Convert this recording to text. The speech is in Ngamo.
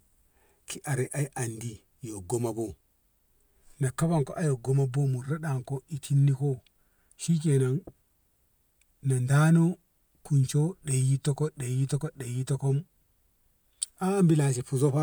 ki are ai andi yo goma bu na kafanko yo gomabu mu raɗanko itinniko shi kenan na dano kunco ɗeyyi tokot ɗeyyi tokot ɗeyyi tokom a wombi la fuzo fa